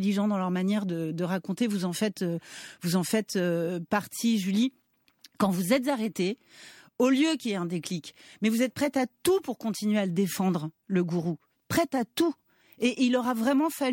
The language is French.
intelligents dans leur manière de, de raconter. Vous en faites... Vous en faites euh, partie, Julie, quand vous êtes arrêtée, au lieu qu'il y ait un déclic, mais vous êtes prête à tout pour continuer à le défendre, le gourou, prête à tout. Et il aura vraiment fallu